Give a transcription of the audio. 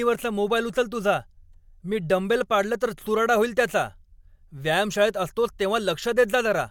जमिनीवरचा मोबाईल उचल तुझा, मी डंबेल पाडलं तर चुराडा होईल त्याचा, व्यायामशाळेत असतोस तेव्हा लक्ष देत जा जरा.